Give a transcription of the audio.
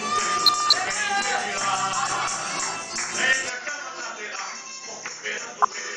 teu quem impedirá. Nem a chama arderá, porque esperando o Deus